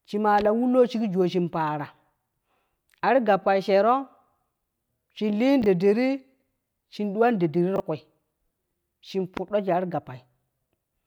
shimaa la wullo shig joo shin paara, ar gappai sheero, shin lin deddedi shin duwan deddedi ti kui, shin ⼲uddo shig ar gappai